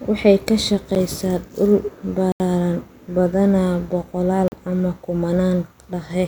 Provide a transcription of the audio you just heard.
waxay ka shaqeysaa dhul ballaaran, badanaa boqollaal ama kumanaan